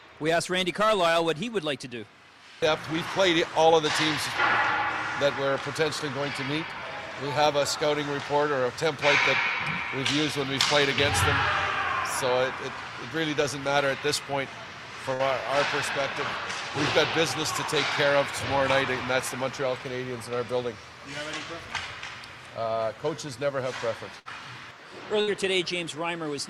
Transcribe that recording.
We asked Randy Carlyle what he would like to do depth. We've played all of the teams that we're potentially going to meet. We have a scouting report or a template that we've used when we've played against them. So it, it, it really doesn't matter at this point from our, our, perspective. We've got business to take care of tomorrow night, and that's the Montreal Canadiens in our building. Do you have any preference? Uh, coaches never have preference. Earlier today, James Reimer was